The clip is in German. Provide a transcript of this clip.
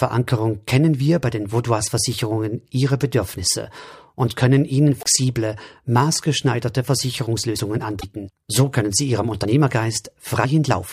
Verankerung kennen wir bei den Vaudois Versicherungen Ihre Bedürfnisse und können Ihnen flexible, maßgeschneiderte Versicherungslösungen anbieten. So können Sie Ihrem Unternehmergeist freien Lauf